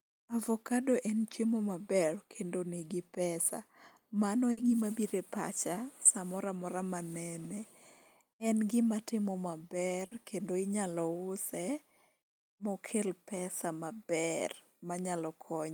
Avokado en chiemo maber kendo nigi pesa. Mano egimabiro e pacha samoro amora manene. En gimatimo maber kendo inyalo use mokel pesa maber manyalo konyo